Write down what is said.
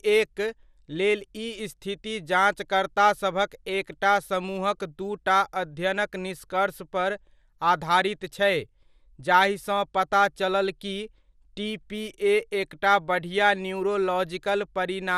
लेल ई स्थिति जांचकर्तासभक एकटा समूहक दूटा अध्ययनक निष्कर्ष पर आधारित छै जाहिसँ पता चलल कि टीपीए एकटा बढियाँ न्यूरोलॉजिकल परिणामक